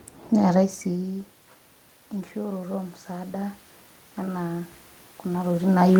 neetae sii enkishooroto e tenkulo tunganak